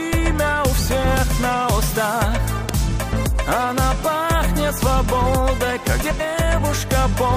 имя у всех на устах Она пахнет свободой, как девушка бомба